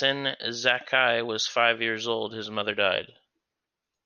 Senzaki was five years old his mother died.